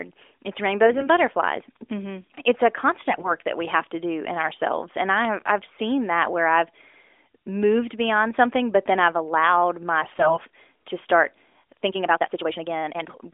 It's rainbows and butterflies. Mm-hmm. It's a constant work that we have to do in ourselves. And I, I've seen that where I've moved beyond something, but then I've allowed myself to start thinking about that situation again and p-